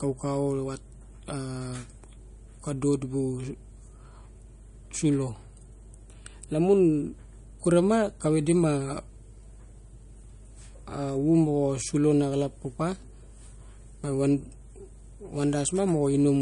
kaukau, lavat a kadod vo sulo lamun kure ma kavadi ma a vun mo sulo laxalap opa avan dasma mono ino